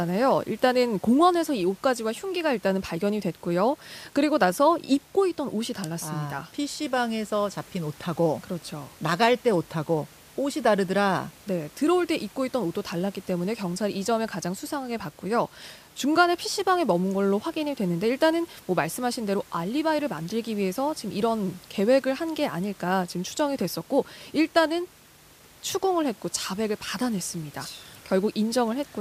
일단은 공원에서 이 옷가지와 흉기가 일단은 발견이 됐고요. 그리고 나서 입고 있던 옷이 달랐습니다. 아, PC방에서 잡힌 옷하고 그렇죠. 나갈 때 옷하고 옷이 다르더라. 네, 들어올 때 입고 있던 옷도 달랐기 때문에 경찰이 이 점을 가장 수상하게 봤고요. 중간에 PC방에 머문 걸로 확인이 되는데 일단은 뭐 말씀하신 대로 알리바이를 만들기 위해서 지금 이런 계획을 한 게 아닐까 지금 추정이 됐었고 일단은 추궁을 했고 자백을 받아냈습니다. 결국 인정을 했고요.